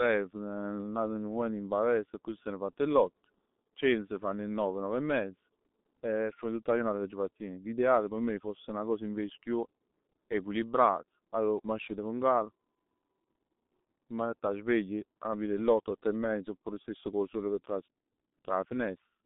telefono, nu mument in palestra accussì s'anna fatt 'e l'otto, ceno s'anna fatt 'e nove, nove e mezz. E è finito tutt 'a jurnat e nun aggio fatt nient. L'ideale p' me foss 'na cosa chiù equilibrata, allor m'ascet con calma, m' mett 'a sveglia p' via d' 'e l'otto, otto e mezza, oppure stess cu 'o sole che tras d' 'a fenest.